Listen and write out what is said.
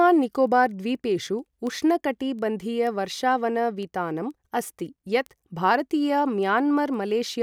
निकोबार द्वीपेषु उष्णकटिबंधीयवर्षावन वितानम् अस्ति, यत् भारतीय म्यांमार मलेशिया